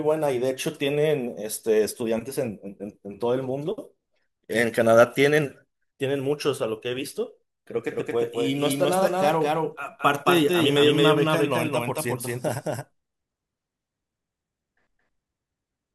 buena y de hecho tienen este, estudiantes en, en- en todo el mundo. En Canadá tienen, tienen muchos a lo que he visto. Creo que te puede. Y no está nada caro. Aparte, a mí me dieron una beca del 90%.